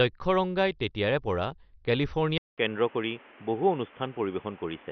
যক্ষৰঙ্গাই তেতিয়াৰ পৰা কেলিফৰ্ণিয়াক কেন্দ্ৰ কৰি বহু অনুষ্ঠান পৰিৱেশন কৰিছে।